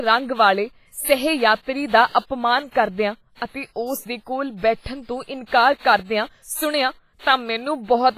ਰੰਗ ਵਾਲੇ ਸਹਿ ਯਾਤਰੀ ਦਾ ਅਪਮਾਨ ਕਰਦੀਆਂ ਅਤੇ ਉਸ ਦੇ ਕੋਲ ਬੈਠਣ ਤੋਂ ਇਨਕਾਰ ਕਰਦੀਆਂ ਸੁਣਿਆ ਤਾਂ ਮੈਨੂੰ ਬਹੁਤ